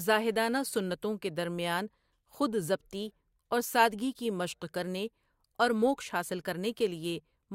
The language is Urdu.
زاہدانہ سنتوں کے درمیان خود ضبطی اور سادگی کی مشق کرنے اور موکش حاصل کرنے کے لیے